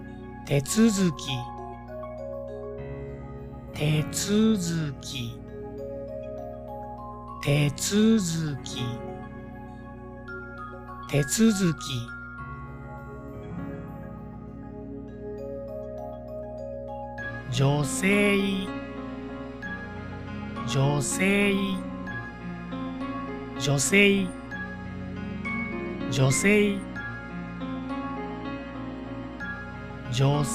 手続き手続き手続き手続き女性女性女性女性女